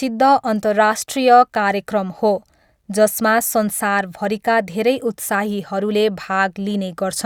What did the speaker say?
अन्तर्राष्ट्रिय कार्यक्रम हो जसमा संसारभरिका धेरै उत्साहीहरूले भाग लिने गर्छन्।